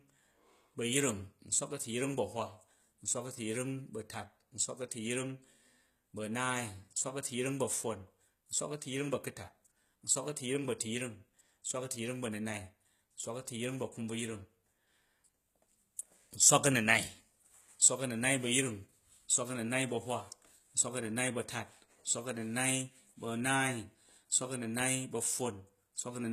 bu̱ a̱yring, nswak a̱tuyring bu̱ a̱tuva, nswak a̱tuyring bu̱ a̱tat, nswak a̱pffon nswak a̱tuyring bu̱ a̱kutat, nswak a̱tuyring bu̱ a̱tuyring, nswak a̱tuyring bu̱ a̱nunai, nswak a̱tuyring bu̱ a̱kunbvuyring, nswak a̱nunai nswak a̱nunai bu̱ a̱yring, nswak a̱nunai bu̱ a̱bwa, nswak anunai bu̱ a̱tat, nswak a̱nunai bu̱ a̱naai, nswak a̱nunai bu̱ a̱pffon, nswak a̱nunai